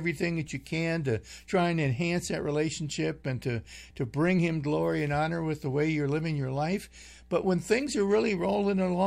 everything that you can to try and enhance that relationship and to, to bring him glory and honor with the way you're living your life. But when things are really rolling along